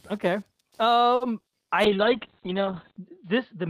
Then. Okay. Um, I like you know this. The